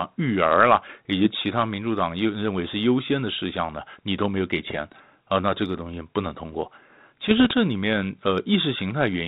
啊、育儿啦，以及其他民主党又认为是优先的事项的，你都没有给钱啊，那这个东西不能通过。其实这里面呃，意识形态原